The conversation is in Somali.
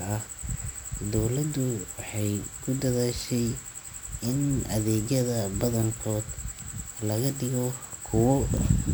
ah. Dowladdu waxay ku dadaashay in adeegyada badankood laga dhigo kuwo